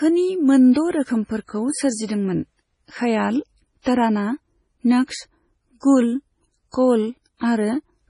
मोनद' रोखोमफोरखौ सोरजिदोंमोन, ख्याल, तराना, नक्श, गुल, कौल आरो